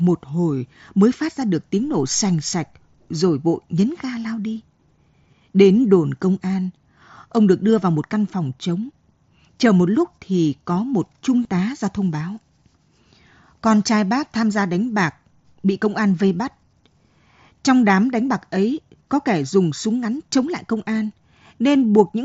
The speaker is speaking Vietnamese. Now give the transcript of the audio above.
một hồi mới phát ra được tiếng nổ sành sạch, rồi bộ nhấn ga lao đi. Đến đồn công an, ông được đưa vào một căn phòng trống. Chờ một lúc thì có một trung tá ra thông báo. Con trai bác tham gia đánh bạc, bị công an vây bắt. Trong đám đánh bạc ấy, có kẻ dùng súng ngắn chống lại công an, nên buộc những